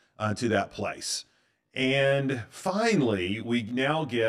uh, to that place. And finally, we now get